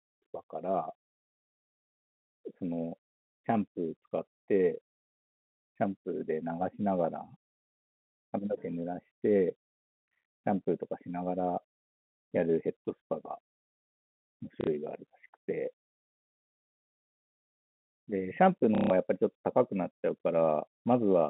スパから、そのシャンプー使って、シャンプーで流しながら髪の毛濡らして、シャンプーとかしながらやるヘッドスパが、の種類があるらしくて、で、シャンプーのはやっぱりちょっと高くなっちゃうから、まずは